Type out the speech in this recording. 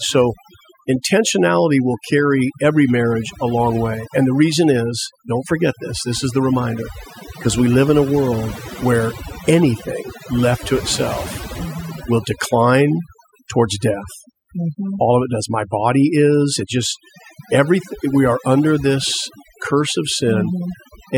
So Intentionality will carry every marriage a long way. And the reason is don't forget this, this is the reminder, because we live in a world where anything left to itself mm-hmm. will decline towards death. Mm-hmm. All of it does. My body is, it just, everything, we are under this curse of sin. Mm-hmm.